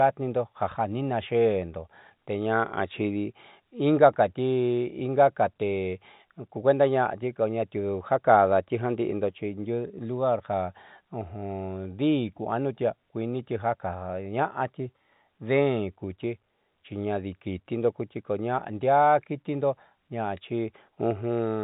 diuuyaatniindo jaja ni naxe'endo te ña'a xidi ingakode kukuenda ña'ati xi atiuja kadatijandiindo lugarja dii ku anuti kuiniti ja kajña'ati deen kuti xi adikitindo kuti ko ña'a ndia'a kitindo